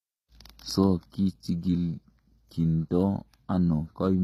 So kichilkildo ono